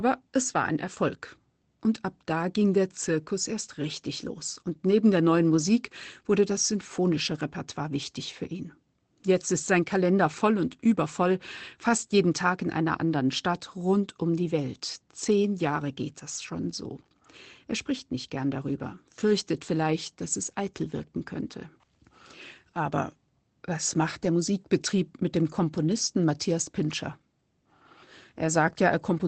Aber es war ein Erfolg. Und ab da ging der Zirkus erst richtig los. Und neben der neuen Musik wurde das sinfonische Repertoire wichtig für ihn. Jetzt ist sein Kalender voll und übervoll, fast jeden Tag in einer anderen Stadt rund um die Welt. Zehn Jahre geht das schon so. Er spricht nicht gern darüber, fürchtet vielleicht, dass es eitel wirken könnte. Aber was macht der Musikbetrieb mit dem Komponisten Matthias Pinscher? Er sagt ja, er komponiert